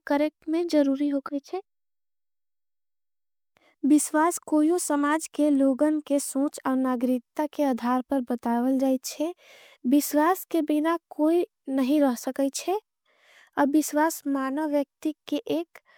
करेक्ट में जरूरी होगे चे बिश्वास कोई समाज के लोगन। के सूंच और नागरित्ता के अधार पर बतावल जाएच्छे। बिश्वास के बिना कोई नहीं रह सकेच्छे अब बिश्वास। मानों वेक्ति के एक